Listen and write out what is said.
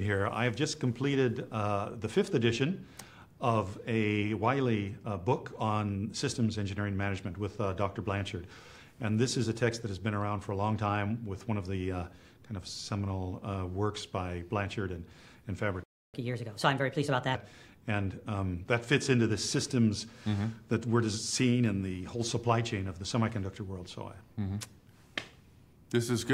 here. I have just completed uh, the fifth edition of a Wiley uh, book on systems engineering management with uh, Dr. Blanchard. And this is a text that has been around for a long time with one of the uh, kind of seminal uh, works by Blanchard and, and Fabrycky years ago. So I'm very pleased about that. And um, that fits into the systems mm-hmm. that we're seeing in the whole supply chain of the semiconductor world. So I. Mm-hmm. This is